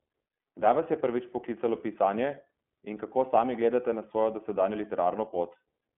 Kdaj vas je prvič poklicalo pisanje in kako sami gledate na svojo dosedanjo literarno pot?